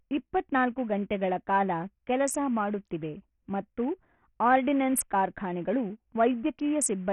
ಇಪ್ಪತ್ತ ನಾಲ್ಕು ಗಂಟೆಗಳ ಕಾಲ ಕೆಲಸ ಮಾಡುತ್ತಿವೆ ಮತ್ತು ಆರ್ಡಿನೆನ್ಸ್ ಕಾರ್ಖಾನೆಗಳು ವೈದ್ಯಕೀಯ